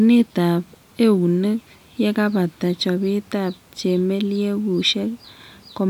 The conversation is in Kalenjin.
Kaunetab eunek yekebata chobetab chemelyegushek